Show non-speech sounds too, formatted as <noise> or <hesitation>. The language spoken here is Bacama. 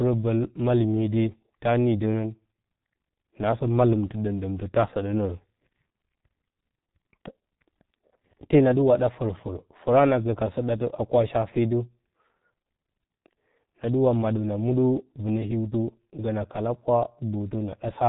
pɨrə bəl malɨmye de ta nidərən, naasə malɨmtɨ ɗəmɗəmtə ta səɗə nərə. <hesitation> Tee na dɨ wa ɗa fərə, fəra na gə ka sɨ ɗatə a kwa shafe də, na dɨ wa maɗə na muɗə vɨnə hiwtə, gə na kal pwa gbəətə na ɗa sa